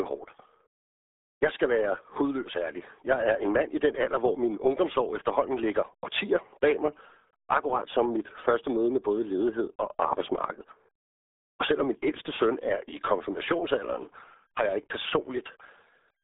hårdt. Jeg skal være hudløs ærlig. Jeg er en mand i den alder, hvor min ungdomsår efterhånden ligger årtier bag mig, akkurat som mit første møde med både ledighed og arbejdsmarked. Og selvom min ældste søn er i konfirmationsalderen, har jeg ikke personligt